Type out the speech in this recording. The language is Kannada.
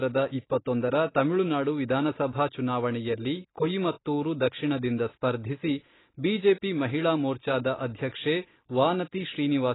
ಇಪ್ಪತ್ತೊಂದರ ತಮಿಳುನಾಡು ವಿಧಾನಸಭಾ ಚುನಾವಣೆಯಲ್ಲಿ ಕೊಯಿಮತ್ತೂರು ದಕ್ಷಿಣದಿಂದ ಸ್ಪರ್ಧಿಸಿ, ಬಿಜೆಪಿ ಮಹಿಳಾ ಮೋರ್ಚಾದ ಅಧ್ಯಕ್ಷೆ ವಾನತಿ ಶ್ರೀನಿವಾಸನ್